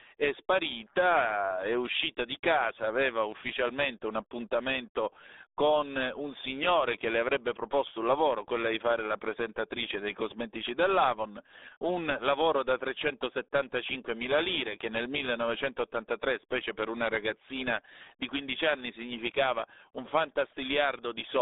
è sparita, è uscita di casa, aveva ufficialmente un appuntamento con un signore che le avrebbe proposto un lavoro, quella di fare la presentatrice dei cosmetici dell'Avon, un lavoro da 375.000 lire che nel 1983, specie per una ragazzina di 15 anni, significava un fantastiliardo di